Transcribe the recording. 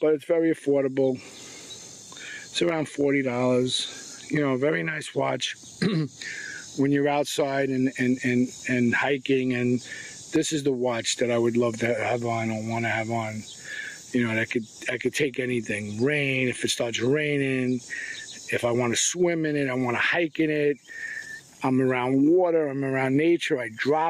but it's very affordable. It's around $40. You know, very nice watch when you're outside and, and, and, and hiking. And this is the watch that I would love to have on or want to have on. You know, I could, I could take anything. Rain, if it starts raining, if I want to swim in it, I want to hike in it, I'm around water, I'm around nature, I drop